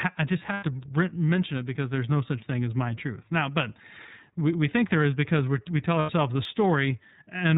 ha- I just had to mention it because there's no such thing as my truth. Now, but we, we think there is because we we tell ourselves a story and,